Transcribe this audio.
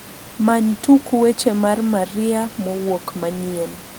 many tuk weche mar maria mouk manyien